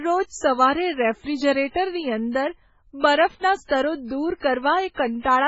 દરરોજ સવારે રેફ્રિજરેટરની અંદર બરફના સ્તરો દૂર કરવા એ